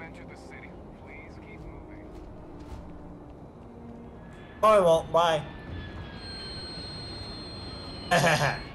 enter the city. Please keep moving. I won't. Bye. ha ha.